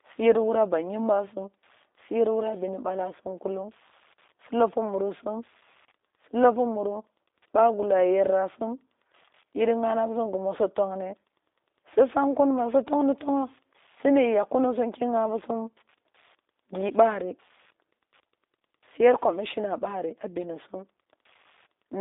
si yer wuru a bani ɓalaa sum kulung si lọppi muru sum si lọppe muru bagulo ya yer sum yin nga na bi sum gi mu si tọngni, si sang kun ba si tọngni-tọngọ sina i yagh kuni sum ki nga bi sum gi ɓare, si yḛr kọmi shina ɓari a bini sum n